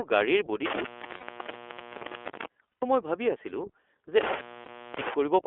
গাড়ীৰ আৰু মই ভাবি আছিলো যে কৰিব